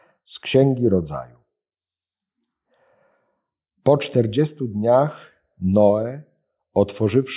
Z Księgi Rodzaju. Po 40 dniach Noe Otworzywszy